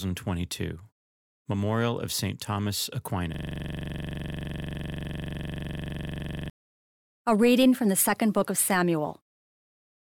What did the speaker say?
2022, Memorial of St. Thomas Aquinas, A reading from the second book of Samuel.